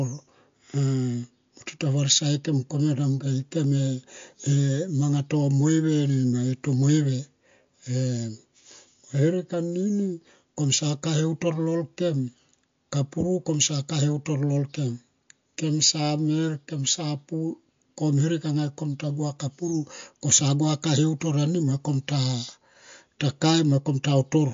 Tita var sae kem komia ma tomung kone ikem e manga tomoi ve nima e tomoi ve. Herek anini komsa ka e heutor lol kem kapura kom sa ka e eutor lol kem. Kem sa mer kem sa pu kom herek anga kom ta gua kapu kosa gua ka e heutor ani mo kom ta kai mo kom ta utor